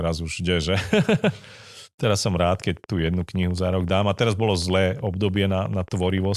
teraz už ide, že? teraz som rád, keď tú jednu knihu za rok dám. A teraz bolo zlé obdobie na, na tvorivosť